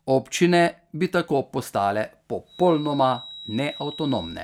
Občine bi tako postale popolnoma neavtonomne.